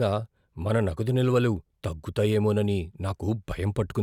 మన నగదు నిల్వలు తగ్గుతాయేమోనని నాకు భయం పట్టుకుంది.